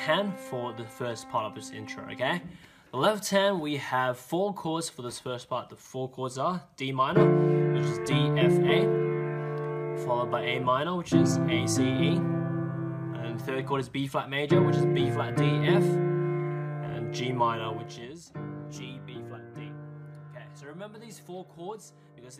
hand for the first part of this intro, okay? Left hand, we have four chords for this first part. The four chords are D minor, which is D, F, A, followed by A minor, which is A, C, E. And third chord is B flat major, which is B flat, D, F, and G minor, which is G, B flat, D. Okay, so remember these four chords because